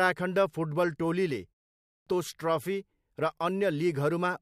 Uttarakhand football टोलीले Santosh trophy र अन्य लिगहरूमा